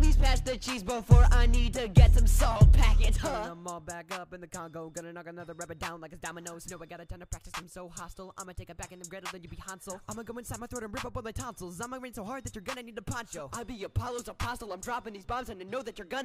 least pass the cheese before I need to get some salt packets, huh? I'm all back up in the Congo. Gonna knock another rapper down like as dominoes. No, I got a ton of practice, I'm so hostile. I'ma take it back and I'm greater than you be Hansel. I'ma go inside my throat and rip up all my tonsils. I'ma rain so hard that you're gonna need a poncho. I be Apollo's apostle, I'm dropping these bombs and I know that you're gonna